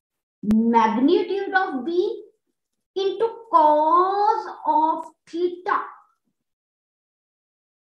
magnitude of B into cos of theta.